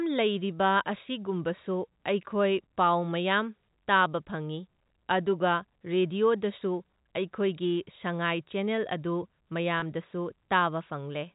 ꯂꯩꯔꯤꯕ ꯑꯁꯤꯒꯨꯝꯕꯁꯨ ꯑꯩꯈꯣꯏ ꯄꯥꯎ ꯃꯌꯥꯝ ꯇꯥꯕ ꯐꯪꯢ, ꯑꯗꯨꯒ ꯔꯦꯗꯤꯌꯣꯗꯁꯨ ꯑꯩꯈꯣꯏꯒꯤ ꯁꯪꯉꯥꯏ ꯆꯦꯅꯦꯜ ꯑꯗꯨ ꯃꯌꯥꯝꯗꯁꯨ ꯇꯥꯕ ꯐꯪꯂꯦ꯫